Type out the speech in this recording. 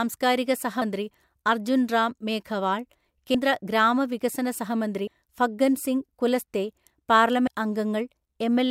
സാംസ്കാരികസഹമന്ത്രി അർജുൻ റാം മേഘവാൾ, കേന്ദ്ര ഗ്രാമവികസനസഹമന്ത്രി ഫഗ്ഗൻ സിങ് കുലസ്തെ, പാർലമെന്റ് അംഗങ്ങൾ,